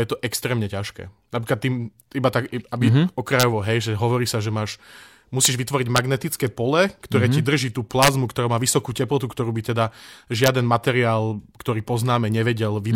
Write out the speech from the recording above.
je to extrémne ťažké. Napríklad tým, iba tak, aby mm-hmm. okrajovo, hej, že hovorí sa, že máš musíš vytvoriť magnetické pole, ktoré mm-hmm. ti drží tú plazmu, ktorá má vysokú teplotu, ktorú by teda žiaden materiál, ktorý poznáme, nevedel